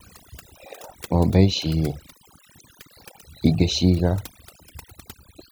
Ng'ombe ici ĩ, ingĩciga